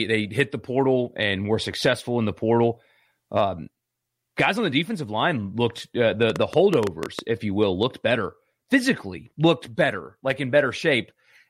they hit the portal and were successful in the portal. Um, guys on the defensive line looked uh, the the holdovers, if you will, looked better physically, looked better, like in better shape,